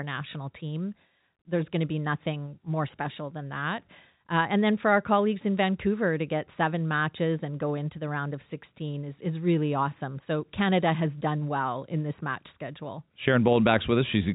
national team. There's going to be nothing more special than that. Uh, and then for our colleagues in Vancouver to get seven matches and go into the round of 16 is, is really awesome. So Canada has done well in this match schedule. Sharon Bollenbach's with us. She's